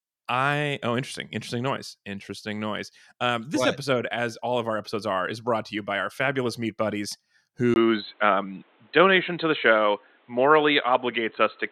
I oh, interesting, interesting noise, interesting noise. Um, this what? episode, as all of our episodes are, is brought to you by our fabulous meat buddies, whose um, donation to the show morally obligates us to